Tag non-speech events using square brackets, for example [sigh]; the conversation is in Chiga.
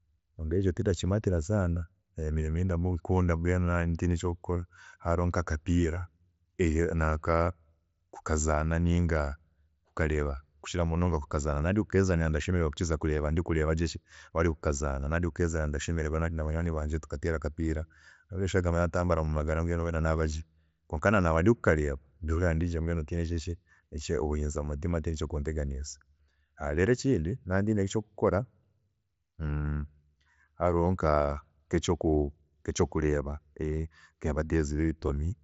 kwonka ekyo tindakimatira saana, ebindi ebindakunda mbwenu naaba ntiine ekyokukora, haaba hariho nka akapiira, [hesitation] kukareeba ninga kukazaana, kukira munonga kukazaana, naaba ndi kukeezaanira ndashemererwa kukira kukareeba ndi kureeba abari kukazaana, naaba ndi kukezaanira ndashemererwa ndi nabanywaani bangye tukateera akapiira, ndahurira eshagama yatambura mumagara mbwenu weena nabagye, kwonka na naaba ndi kukareeba ndahurira ndi gye mbwenu weena ntiine buhinza mutima ntiine ekiri kunteganiisa. Kandi nekindi naaba ntine kyokukora, [hesitation] hariho nka nkekyokureeba nkabateezi bentome